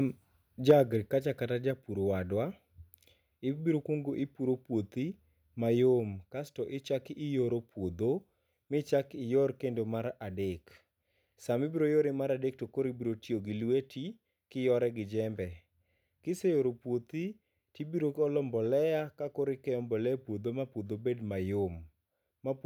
ja agriculture kata japur wadwa, ibiro kuongo ipuro puothi mayom. Kasto ichako iyoro puodho, michak iyor kendo mar adek. Sama ibiro yore mar adek, to koro ibiro tiyo gi lweti kiyore gi jembe, Kiseyoro puothi, tibiro olo mbolea ka koro ikeyo mbolea[c]s e puodho ma puodho bed mayom. Ma